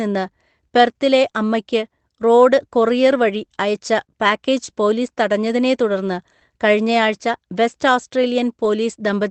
നിന്ന് പെർത്തിലെ അമ്മയ്ക്ക് റോഡ് കൊറിയർ വഴി അയച്ച പാക്കേജ് പോലീസ് തടഞ്ഞതിനെ തുടർന്ന് കഴിഞ്ഞയാഴ്ച വെസ്റ്റ് ഓസ്‌ട്രേലിയൻ പോലീസ്